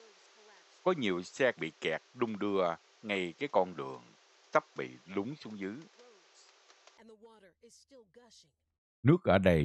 Có nhiều xe bị kẹt đung đưa ngay cái con đường sắp bị lún xuống dưới. Nước ở đây